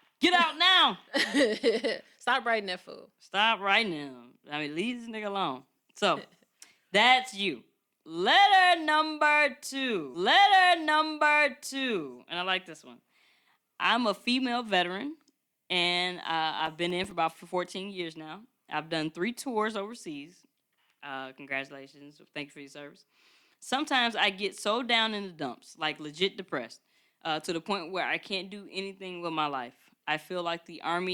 Get out now. Stop writing that fool. Stop writing him. I mean, leave this nigga alone. So that's you. Letter number two. And I like this one. I'm a female veteran and uh, I've been in for about 14 years now. I've done three tours overseas. Uh, congratulations. Thank you for your service. Sometimes I get so down in the dumps, like legit depressed, uh, to the point where I can't do anything with my life. I feel like the Army